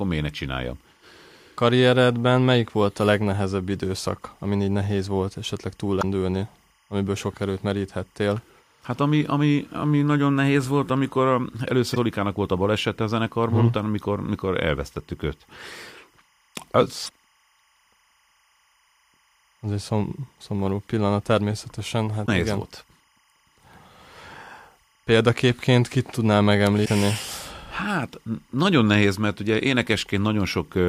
miért ne csináljam? Karrieredben melyik volt a legnehezebb időszak, amin így nehéz volt esetleg túlendülni, amiből sok erőt meríthettél? Hát ami, ami, ami nagyon nehéz volt, amikor először Zolikának volt a balesete a zenekarban, hmm. utána mikor, mikor elvesztettük őt. Az az egy szom, szomorú pillanat, természetesen. Hát nehéz igen. volt. Példaképként kit tudnál megemlíteni? Hát, nagyon nehéz, mert ugye énekesként nagyon sok ö,